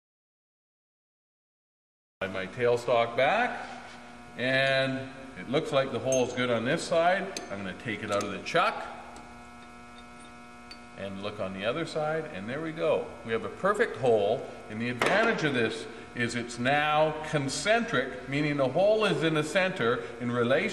slide my tailstock back, and it looks like the hole's good on this side. I'm gonna take it out of the chuck and look on the other side, and there we go. We have a perfect hole, and the advantage of this is it's now concentric, meaning the hole is in the center in